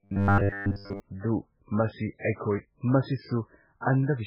ꯅꯥꯔꯀꯥꯟꯗꯁꯨ ꯗꯨ ꯃꯁꯤ ꯑꯩꯈꯣꯏ ꯃꯁꯤꯁꯨ ꯑꯟꯗꯕꯤꯁꯋꯥꯁ